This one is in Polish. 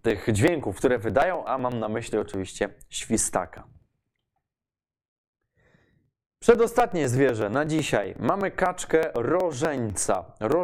tych dźwięków, które wydają, a mam na myśli oczywiście świstaka. Przedostatnie zwierzę na dzisiaj. Mamy kaczkę rożeńca.